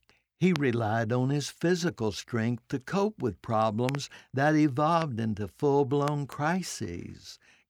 He relied on his physical strength to cope with problems that evolved into full blown crises.